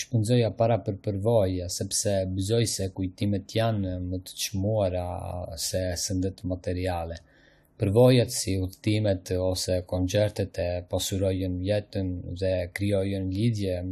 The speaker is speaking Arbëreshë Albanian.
shpenzoja para për përvoja sepse besoj se kujtimet janë më të çmuara se sendet materiale. Përvojat, si udhëtimet ose koncertet, e pasurojnë jetën dhe krijojnë lidhje